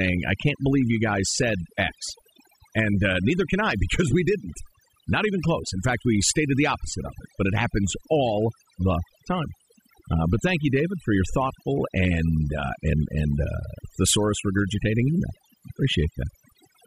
saying, I can't believe you guys said X. And uh, neither can I because we didn't. Not even close. In fact, we stated the opposite of it, but it happens all the time. Uh, but thank you, David, for your thoughtful and uh, and and uh, thesaurus regurgitating email. Appreciate that.